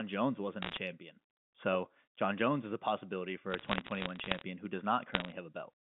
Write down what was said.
Jones wasn't a champion? So Jon Jones is a possibility for a 2021 champion who does not currently have a belt.